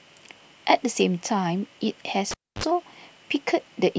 at the same time it has also piqued the